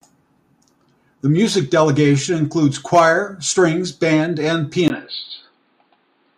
The music delegation includes choir, strings, band and pianists.